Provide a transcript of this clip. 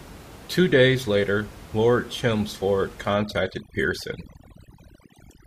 Two days later, Lord Chelmsford contacted Pearson.